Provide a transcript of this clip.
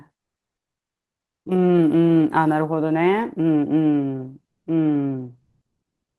うんうん。あ、なるほどね。うんうん。うん。